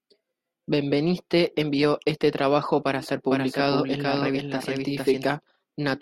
Benveniste envió este trabajo para ser publicado en la revista científica